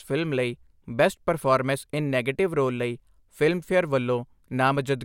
film ਲਈ best performance in negative role ਲਈ Filmfare ਵੱਲੋ ਨਾਮਜ਼ਦਗੀ